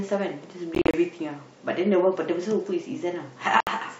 stuff kan just bring everything ah but then the one w~ the person who cook is Izan ah